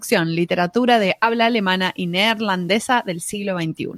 Traducción, Literatura de Habla Alemana y Neerlandesa del siglo XXI.